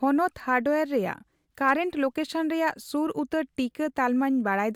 ᱦᱚᱱᱚᱛ ᱦᱟᱨᱰᱣᱭᱟᱨ ᱨᱮᱭᱟᱜ current location ᱨᱮᱭᱟᱜ ᱥᱩᱨ ᱩᱛᱟᱹᱨ ᱴᱤᱠᱟᱹ ᱛᱟᱞᱢᱟᱧ ᱵᱟᱰᱟᱭ